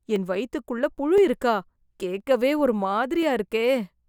என் வயித்துக்குள்ள புழு இருக்கா கேட்கவே ஒரு மாதிரியா இருக்கே